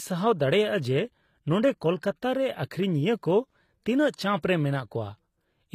ᱥᱟᱦᱟᱣ ᱫᱟᱲᱮᱭᱟᱜᱼᱟ ᱡᱮ ᱱᱚᱸᱰᱮ ᱠᱳᱞᱠᱟᱛᱟᱨᱮ ᱟᱹᱠᱷᱤᱨᱤᱧᱤᱭᱟᱹ ᱠᱚ ᱛᱤᱱᱟᱹ ᱪᱟᱯ ᱨᱮ ᱢᱮᱱᱟᱜ ᱠᱚᱣᱟ ᱾